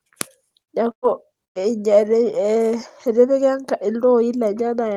Neeku etipika ltooi lenyenak